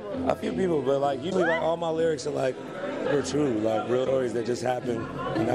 A few people, but like usually like all my lyrics are like super true, like real stories that just happen, and that's